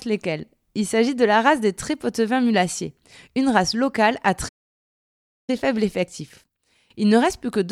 lesquels. Il s'agit de la race des trépotevins mulassiers, une race locale à très faible effectif. Il ne reste plus que